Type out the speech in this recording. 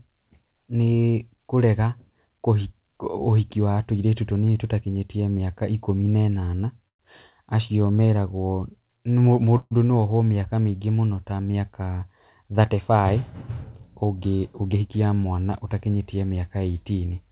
nĩ kũrega ũhiki wa tũirĩtu tũnini tũtakinyĩtie mĩaka ikũmi na ĩnana. Acio meragwo mũndũ no ohwo mĩaka mĩingĩ mũno ta mĩaka thirty five ũngĩhikia mwana ũtakinyĩtie mĩaka eighteen.